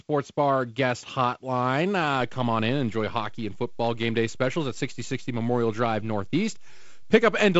Sports Bar guest hotline. Uh, come on in, enjoy hockey and football game day specials at 6060 Memorial Drive Northeast. Pickup and